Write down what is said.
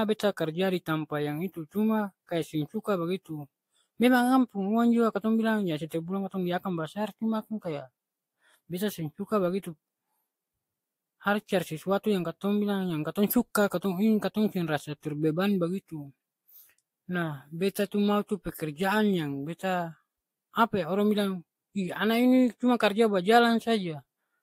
beta karja di tampa yang itu, cuma kaya seng suka bagitu. Memang akang pung uang jua katong bilang ya setiap bulan katong lia akang basar cuma akang kaya beta seng suka bagitu. Harus cari sesuatu yang katong bilang yang katong suka, katong ingin, katong seng rasa terbeban bagitu. Nah beta tu mau tu pekerjaan yang beta apa e orang bilang, ih ana ini cuma karja bajalang saja,